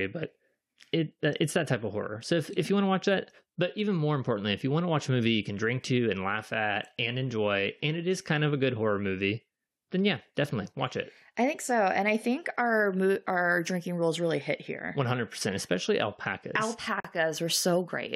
but it uh, it's that type of horror. So if, if you want to watch that, but even more importantly, if you want to watch a movie you can drink to and laugh at and enjoy, and it is kind of a good horror movie, then yeah, definitely watch it. I think so, and I think our mo- our drinking rules really hit here. One hundred percent, especially alpacas. Alpacas were so great.